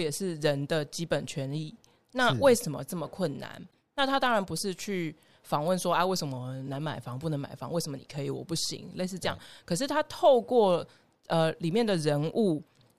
也是人的基本权益。那为什么这么困难？那他当然不是去访问说啊，为什么难买房不能买房？为什么你可以我不行？类似这样。可是他透过呃里面的人物